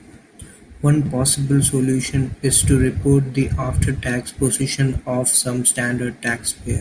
One possible solution is to report the after-tax position of some standard taxpayer.